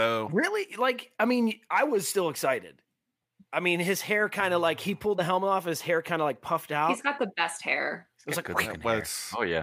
So really, like, I mean, I was still excited. I mean, his hair kind of like he pulled the helmet off. His hair kind of like puffed out. He's got the best hair. It was like, well, hair. oh yeah,